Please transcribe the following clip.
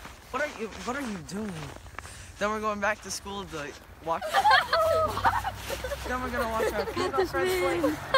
What are you what are you doing? Then we're going back to school to walk time we're gonna watch our female friends